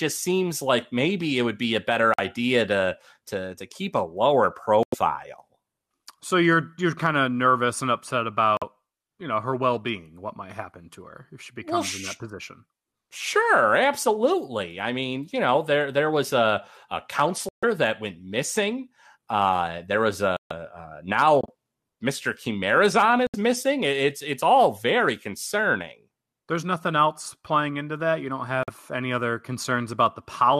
just seems like maybe it would be a better idea to to to keep a lower profile. So you're you're kind of nervous and upset about you know her well being, what might happen to her if she becomes well, in that position. Sure, absolutely. I mean, you know, there there was a, a counselor that went missing. Uh, there was a uh, now Mr. Chimerazon is missing. It's it's all very concerning. There's nothing else playing into that. You don't have any other concerns about the